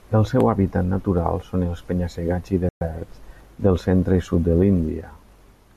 El seu hàbitat natural són els penya-segats i deserts del centre i sud de l'Índia.